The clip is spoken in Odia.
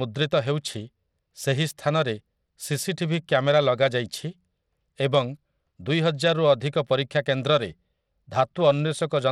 ମୁଦ୍ରିତ ହେଉଛି, ସେହି ସ୍ଥାନରେ ସିସିଟିଭି କ୍ୟାମେରା ଲଗାଯାଇଛି ଏବଂ ଦୁଇହଜାରରୁ ଅଧିକ ପରୀକ୍ଷା କେନ୍ଦ୍ରରେ ଧାତୁ ଅନ୍ୱେଷକ